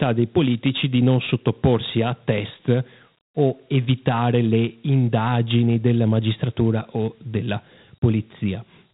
dei politici di non sottoporsi a test o evitare le indagini della magistratura o della magistratura polizia.